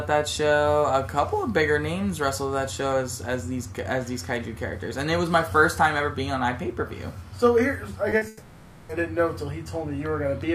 that show. A couple of bigger names wrestled at that show as, as these as these kaiju characters, and it was my first time ever being on iPay per view. So here, I guess I didn't know until he told me you were going to be